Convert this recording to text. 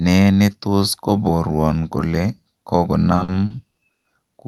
Nee netos koborwon kole kogonaam